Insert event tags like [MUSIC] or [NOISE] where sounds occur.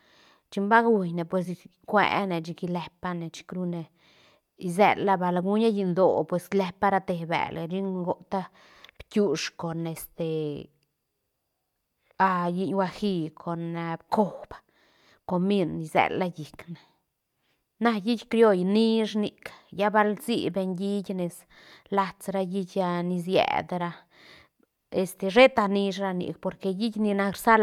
Chin ba guine pues cueana chic lepane chic ru ne isela bal gu ña gindoo slepa ra te bele chin gota bkiush con este [HESITATION] lliñ huaji con a coob comín isiela llicne na hiit crioll nish nic lla baal si beñ hiit nes lats ra hiit a ni sied ra este sheta nish ra nic porque hiit ni nac ni rsala